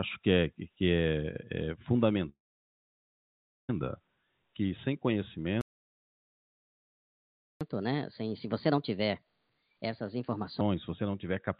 acho que, é, que é, é, fundamental entenda que sem conhecimento, né, sem, se você não tiver essas informações, se você não tiver